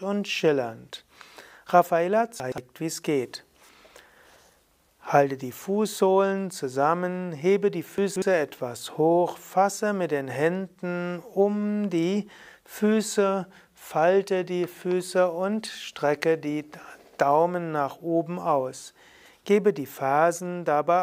und schillernd. Raffaella zeigt, wie es geht. Halte die Fußsohlen zusammen, hebe die Füße etwas hoch, fasse mit den Händen um die Füße, falte die Füße und strecke die Daumen nach oben aus. Gebe die Fasen dabei